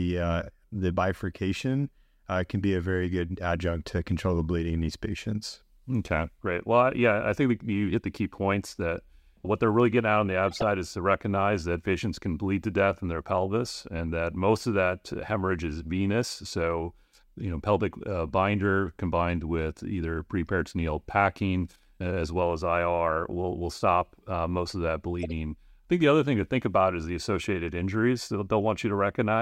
the, uh, the bifurcation. Uh, can be a very good adjunct to control the bleeding in these patients. Okay, great. Well, yeah, I think you hit the key points that what they're really getting out on the ABSITE is to recognize that patients can bleed to death in their pelvis and that most of that hemorrhage is venous. So you know pelvic uh, binder combined with either preperitoneal packing uh, as well as IR will will stop uh, most of that bleeding. I think the other thing to think about is the associated injuries that they'll want you to recognize.